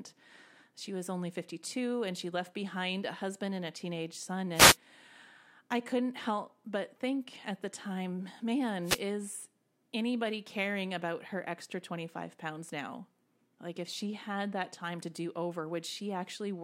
She was only 52 and she left behind a husband and a teenage son. And I couldn't help but think at the time, man, is anybody caring about her extra 25 pounds now? Like, if she had that time to do over, would she actually